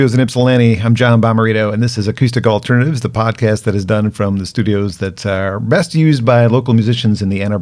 in Ypsilanti, I'm John Bomarito, and this is Acoustic Alternatives, the podcast that is done from the studios that are best used by local musicians in the Ann Arbor,